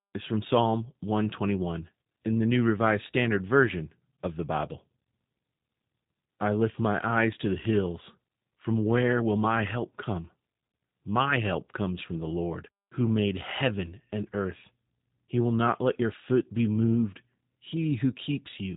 is from Psalm 121 in the New Revised Standard Version of the Bible. I lift my eyes to the hills. From where will my help come? My help comes from the Lord, who made heaven and earth. He will not let your foot be moved. He who keeps you